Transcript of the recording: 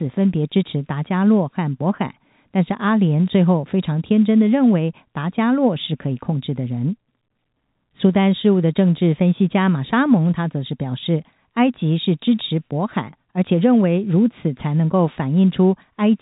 分别支持达加洛和渤海。但是阿联最后非常天真的认为达加洛是可以控制的人。”苏丹事务的政治分析家马沙蒙，他则是表示，埃及是支持渤海，而且认为如此才能够反映出埃